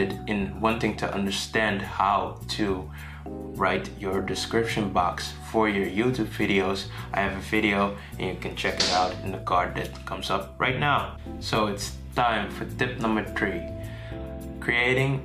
in wanting to understand how to write your description box for your YouTube videos. I have a video and you can check it out in the card that comes up right now. So it's time for tip number three, creating